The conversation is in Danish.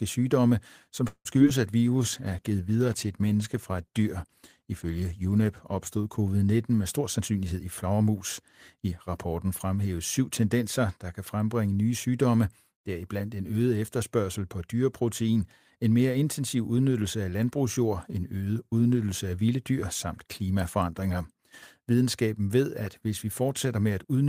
sygdomme, som skyldes, at virus er givet videre til et menneske fra et dyr. Ifølge UNEP opstod covid-19 med stor sandsynlighed i flagermus. I rapporten fremhæves syv tendenser, der kan frembringe nye sygdomme, deriblandt en øget efterspørgsel på dyreprotein, en mere intensiv udnyttelse af landbrugsjord, en øget udnyttelse af vilde dyr samt klimaforandringer. Videnskaben ved, at hvis vi fortsætter med at udnytte